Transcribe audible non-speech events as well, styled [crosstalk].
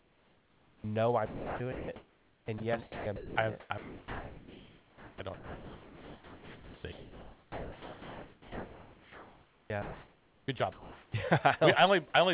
no, I'm not doing it. And yes, I'm, doing i it. I'm, I'm the, I, don't have the mental fortitude to say no. Yeah. So that's probably part of my own struggle. Yeah. Good job, Mike. Yeah, [laughs] I, I, only I only